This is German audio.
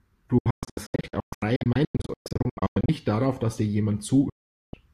Du hast das Recht auf freie Meinungsäußerung, aber nicht darauf, dass dir jemand zuhört.